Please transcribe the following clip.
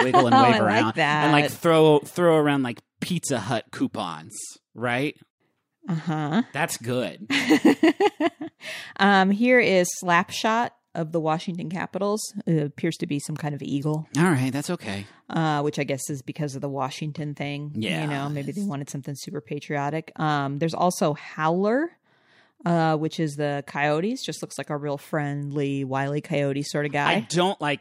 wiggle and wave oh, around like and like throw throw around like Pizza Hut coupons, right? Uh huh. That's good. um, here is Slapshot of the Washington Capitals. It appears to be some kind of eagle. All right, that's okay. Uh, which I guess is because of the Washington thing. Yeah. You know, maybe they wanted something super patriotic. Um, there's also Howler. Uh, which is the coyotes. Just looks like a real friendly, wily coyote sort of guy. I don't like